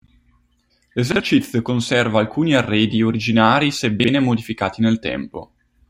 L'esercizio conserva alcuni arredi originari sebbene modificati nel tempo.